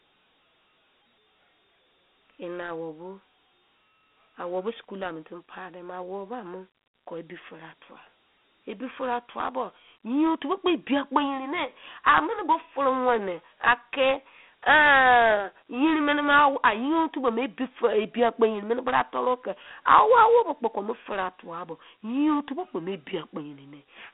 Ene awobo owobo schoola mutimi pai de me ku ebi fere a tuwa, ebifere atuwa bo yein otu kpo ebi yerin ne a mene bo fere wene ake ehn yerin mene a yein otu bo ebi akpo yerin mene bra toro ke awobo ke fere a tuwa bo yein otu kpo ebi akpo yerin ne